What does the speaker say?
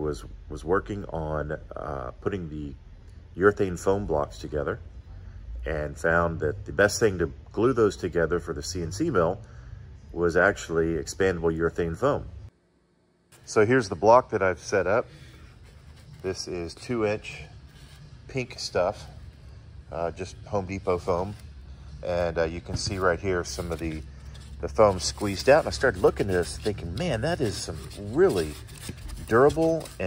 was, was working on uh, putting the urethane foam blocks together and found that the best thing to glue those together for the CNC mill was actually expandable urethane foam. So here's the block that I've set up. This is two inch pink stuff uh, just Home Depot foam. And uh, you can see right here some of the, the foam squeezed out. And I started looking at this thinking, man, that is some really durable